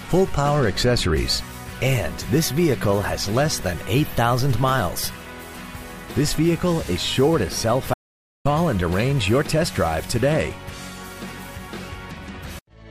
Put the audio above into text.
full power accessories, and this vehicle has less than 8,000 miles. This vehicle is sure to sell fast. Call and arrange your test drive today.